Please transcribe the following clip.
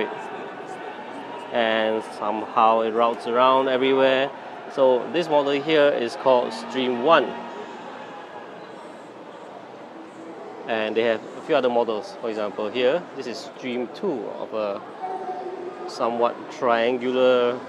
it. And somehow it routes around everywhere. So this model here is called Stream 1. And they have a few other models. For example, here, this is Stream 2 of a somewhat triangular